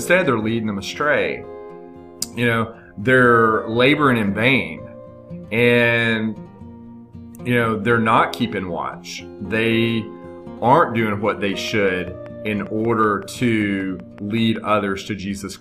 instead they're leading them astray. You know, they're laboring in vain. And you know, they're not keeping watch. They aren't doing what they should in order to lead others to Jesus